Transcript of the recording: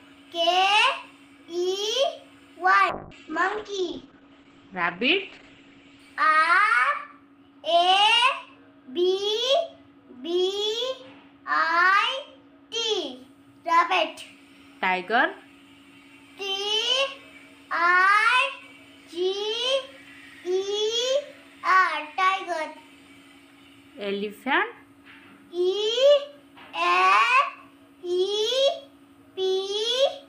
K E Y. Monkey. Rabbit. R A B B I T. Rabbit. Tiger. elephant e l e p